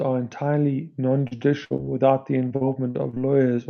are entirely non-judicial without the involvement of lawyers